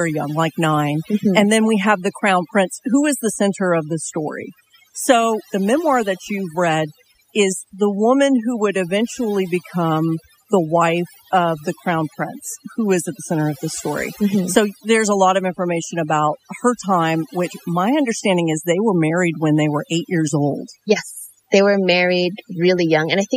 very young, like 9 mm-hmm. And then we have the crown prince, who is the center of the story. So the memoir that you've read is the woman who would eventually become the wife of the crown prince, who is at the center of the story. Mm-hmm. So there's a lot of information about her time, which my understanding is they were married when they were eight years old. Yes they were married really young. And I think